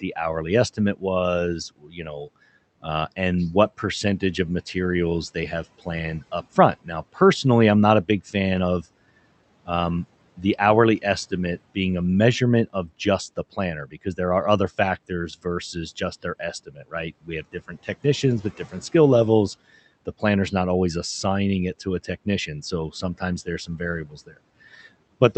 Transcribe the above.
the hourly estimate was, you know, uh, and what percentage of materials they have planned up front. Now, personally, I'm not a big fan of um, the hourly estimate being a measurement of just the planner because there are other factors versus just their estimate, right? We have different technicians with different skill levels. The planner's not always assigning it to a technician, so sometimes there's some variables there. But the